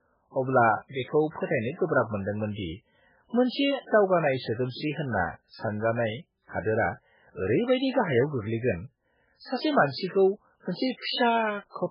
अब्ला बेखौ फोथायनो गोब्राब मोनदोंमोन दि मोनसे दावगानाय सोदोमस्रि होनना सानजानाय हादोरा ओरैबायदि गाहायाव गोग्लैगोन, सासे मानसिखौ मोनसे फिसा